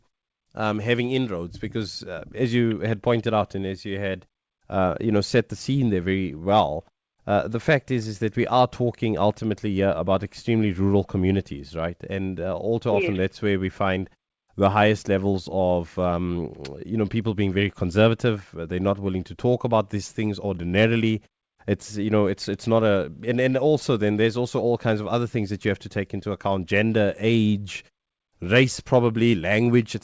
um, having inroads because, uh, as you had pointed out and as you had uh, you know, set the scene there very well. Uh, the fact is, is that we are talking ultimately here about extremely rural communities, right? And uh, all too often, yeah. that's where we find the highest levels of um, you know people being very conservative. They're not willing to talk about these things ordinarily. It's you know it's it's not a and and also then there's also all kinds of other things that you have to take into account: gender, age race, probably language,